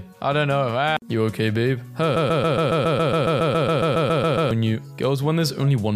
I don't know. Ah. You okay, babe? Her. when you... Girls, when there's only one